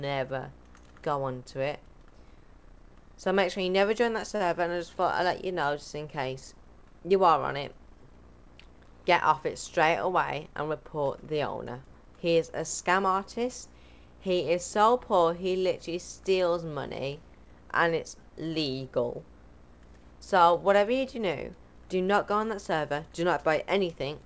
never go onto it. So make sure you never join that server. And I just thought I'd let you know just in case you are on it. Get off it straight away and report the owner. He is a scam artist. He is so poor, he literally steals money and it's legal. So, whatever you do, know, do not go on that server. Do not buy anything.